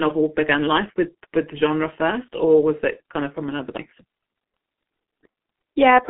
novel began life with with the genre first, or was it kind of from another place? Yeah,